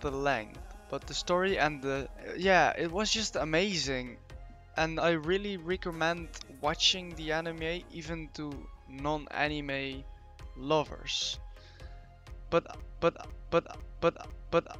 the length, but the story and the... Yeah, it was just amazing. And I really recommend watching the anime even to non-anime lovers. But